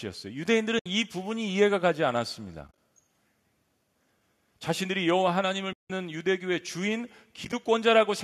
것이었어요. 유대인들은 이 부분이 이해가 가지 않았습니다. 자신들이 여호와 하나님을 믿는 유대교의 주인 기득권자라고